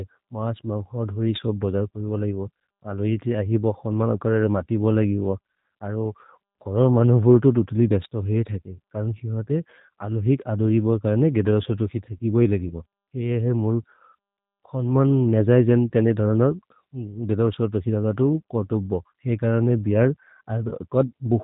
मस्, मम्ख, धोरि, सोब् बजर् कोरि गोलेइबो, अलोहिते अहेब। खन्मन् अकरेर मति गोलेइबो, अरो करन् मन्हु बुर् तु तुत्लि बेस्त होइ थके। करन् हिहते अलोहिक् अदोरिबो करने गेदर्सोद् रुखि थके, गोलेइबो। हेहे मुर् खन्मन् नेजै जने धरनोर् गेदर्सोद् रुखि लगतु कोतोब्बो। हे करने बिअर् अगत्